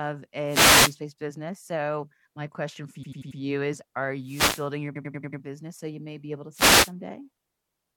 of an expertise based business. So, my question for you is Are you building your business so you may be able to sell it someday?